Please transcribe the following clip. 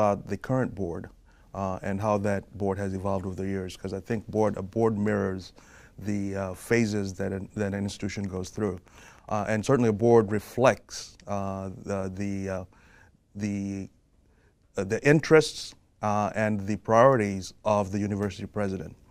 about the current board uh, and how that board has evolved over the years because I think board a board mirrors the uh, phases that an, that an institution goes through, uh, and certainly a board reflects uh, the the uh, the, uh, the interests and the priorities of the university president.